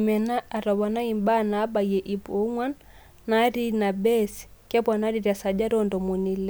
ena atoponai imbaa naabayia ip ong'uan naati ina bes, keponari tesajati oontomoni ile.